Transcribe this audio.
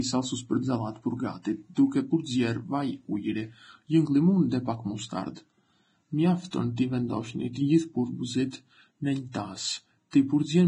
salcës për sallatë përgatitet duke përzier vaj ulliri, lëng limoni dhe pak mustardë. Mjafton t’i vendosni të gjithë përbërësit në një tas, t’i përzieni